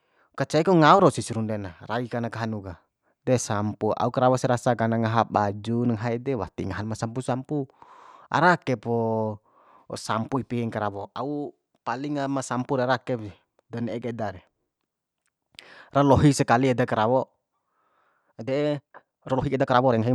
kacei ku ngao rausih sarunde na rai kan ka hanu ka desampu au karawo ese rasa ka na ngaha baju na ngaha ede wati ngahan ma sampu sampu ara ake po sampu ipi karawo au palinga ma sampu re ara akep sih da ne'ek eda re ra lohi sakali eda karawo ede ra lohik eda karawo de nggahi